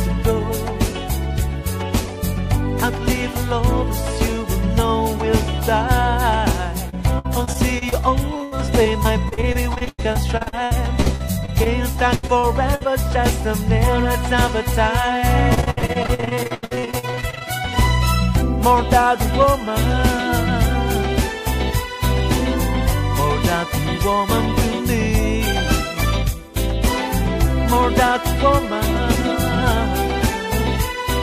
to go. I believe love is say, my baby, we can strive. We can't talk forever, just a minute of a time. More that woman, more that woman to me, more that woman.